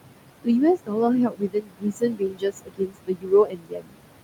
the U S dollar held within recent ranges against the euro and yen